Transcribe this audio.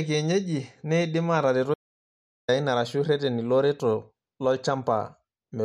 ekienyeji neidim ataretooi sidain arashu ireteni looreto olchamba